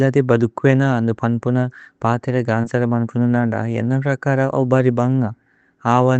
വില്ലതി ബദുക്വേന അന്ദ പന്പുന പഥിര। ഗന്സര മന്പുനു നന്ദ ഏന്ന പ്രകര ഔബരി। ബന്ഗ അവ